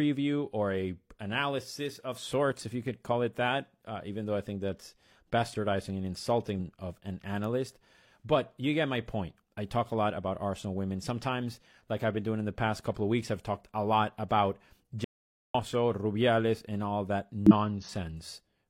preview or a analysis of sorts, if you could call it that, uh, even though I think that's bastardizing and insulting profession of an analyst. But you get my point. I talk a lot about Arsenal women. Sometimes, like I've been doing in the past couple of weeks, I've talked a lot about Jenni Hermoso, Rubiales, and all that nonsense.